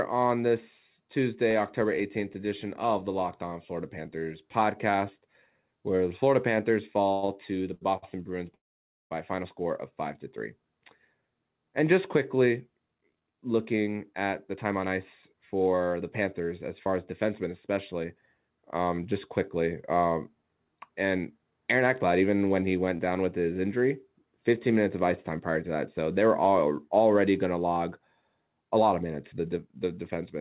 on this Tuesday, October 18th edition of the Locked On Florida Panthers podcast, where the Florida Panthers fall to the Boston Bruins by final score of 5 to 3. And just quickly looking at the time on ice for the Panthers as far as defensemen, especially, um, just quickly. Um, and Aaron Ekblad, even when he went down with his injury, 15 minutes of ice time prior to that. So they were all already going to log a lot of minutes. The de- the defenseman